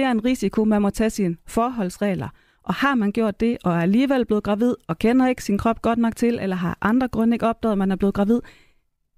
er en risiko, man må tage sine forholdsregler. Og har man gjort det, og er alligevel blevet gravid, og kender ikke sin krop godt nok til, eller har andre grunde ikke opdaget, at man er blevet gravid,